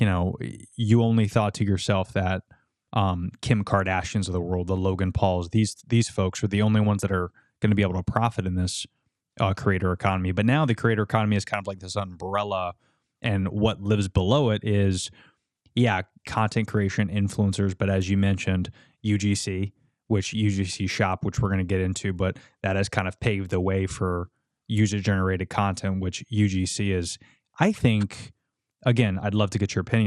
you know, you only thought to yourself that um, Kim Kardashians of the world, the Logan Pauls, these these folks are the only ones that are going to be able to profit in this uh, creator economy. But now the creator economy is kind of like this umbrella and what lives below it is yeah, content creation influencers, but as you mentioned, UGC, which UGC Shop, which we're going to get into, but that has kind of paved the way for user generated content, which UGC is, I think, again, I'd love to get your opinion